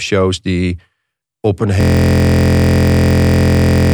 shows die op een heleboel